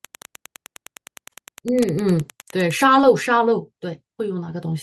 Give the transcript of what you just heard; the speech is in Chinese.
嗯嗯，对，沙漏沙漏，对，会用那个东